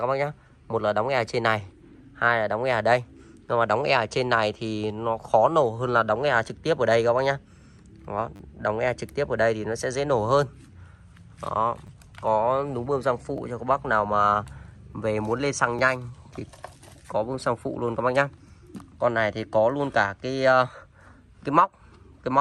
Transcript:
các bác nhá một là đóng e trên này hai là đóng e ở đây nhưng mà đóng e ở trên này thì nó khó nổ hơn là đóng e trực tiếp ở đây các bác nhá đó đóng e trực tiếp ở đây thì nó sẽ dễ nổ hơn đó có đúng bơm xăng phụ cho các bác nào mà về muốn lên xăng nhanh thì có bơm xăng phụ luôn các bác nhá con này thì có luôn cả cái ờ, cái móc cái